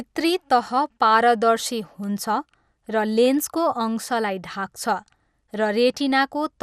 भित्री तह पारदर्शी हुन्छ र लेन्सको अंशलाई ढाक्छ, र रेटिनाको